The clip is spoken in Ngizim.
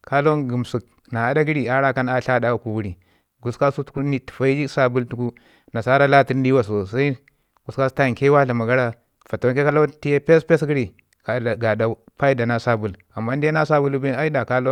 ka lawan gamsək na aɗa gəri a rakan a tlada aku gəri. Gusku kasau ni təfayi sabil tuku nasara latidi wa wa sosai gusku kasau tamke wa tlama gara fatawan ke ka lawan tiyi pespes gəri gaɗa wana na sabil amman inde na sabil bi nin aida ka